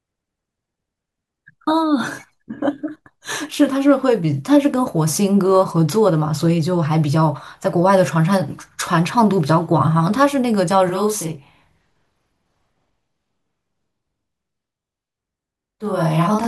嗯，是，她是会比，她是跟火星哥合作的嘛，所以就还比较在国外的传唱传唱度比较广，好像她是那个叫 Rosie，对，然后她